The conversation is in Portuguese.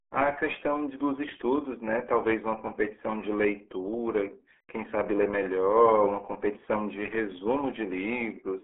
à questão de- dos estudos, né? Talvez uma competição de leitura, quem sabe ler melhor, uma competição de resumo de livros,